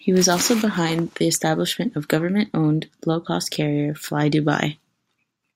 He was also behind the establishment of government-owned low cost carrier FlyDubai.